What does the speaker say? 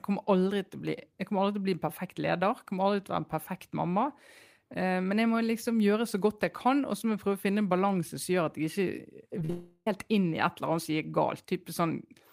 kommer aldri til å bli, jeg kommer aldri til å bli en perfekt leder, jeg kommer aldri til å være en perfekt mamma. Eh, men jeg må liksom gjøre så godt jeg kan, og så må jeg prøve å finne en balanse som gjør at jeg ikke helt inn i et eller annet som gikk galt. Typisk sånn